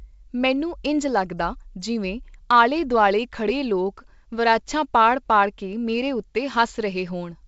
ਮੈਨੂੰ ਇੰਜ ਲੱਗਦਾ, ਜਿਵੇਂ ਆਲੇ-ਦੁਆਲੇ ਖੜੇ ਲੋਕ ਵਰਾਛਾਂ ਪਾੜ ਪਾੜ ਕੇ ਮੇਰੇ ਉਤੇ ਹੱਸ ਰਹੇ ਹੋਣ.